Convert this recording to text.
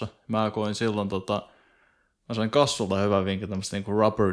Mä koin silloin, tota, mä sain kassulta hyvän vinkin tämmöistä niin rubber